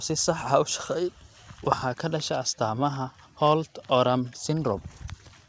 si sax ah u shaqayn, waxa ka dhasha astaamaha Holt Oram syndrome.